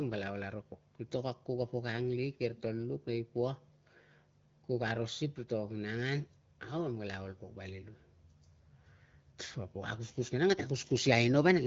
nemkala ol aro. Ritol ka kuk a pok ang i ritol luk nei pua, kuk aro sip, kitol kun angan. Au nemla ol vali lu. Au, poi akuskus ke nang, ate akuskus i aino vanang,